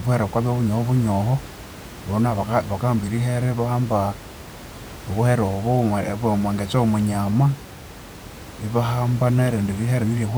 nibuhere bukabya bunyoho bunyoho obo nabu bakahamba erihere ibahamba obuhere obu erilwa omwangetse yomunyama ibahamba nerindi rihere nye